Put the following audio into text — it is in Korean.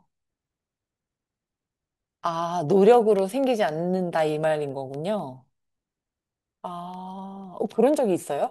아, 노력으로 생기지 않는다 이 말인 거군요. 아, 어, 그런 적이 있어요?